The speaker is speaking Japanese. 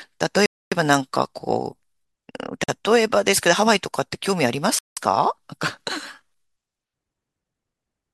例えばなんかこう、例えばですけど、ハワイとかって興味ありますか